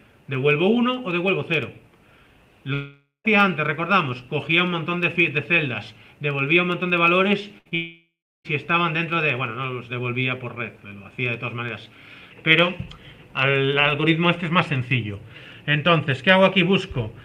¿Devuelvo 1 o devuelvo 0? Lo hacía antes, recordamos, cogía un montón de, celdas, devolvía un montón de valores y si, estaban dentro de... Bueno, no los devolvía por red, lo hacía de todas maneras. Pero al algoritmo este es más sencillo. Entonces, ¿qué hago aquí? Busco